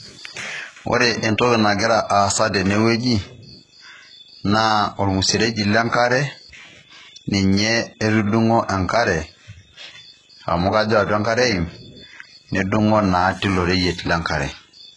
Ore entoki nagira aasa tene wueji naa ormuseregi lenkare ninye etudung'o enk'are amu kajo atwa enk'are eim nedungo naa teilo reyiet lenk'are.